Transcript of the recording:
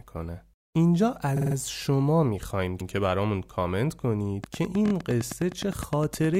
میکنه اینجا از شما میخواییم که برامون کامنت کنید که این قصه چه خاطره